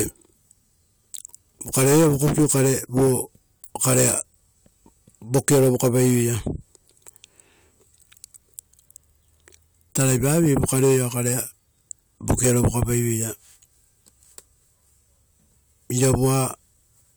vokareo iva kokio kare vo okarea vokiaro vokapai vera. Tarai paviei vokareo ia okarea vokiaro vokapai veira. Ira vua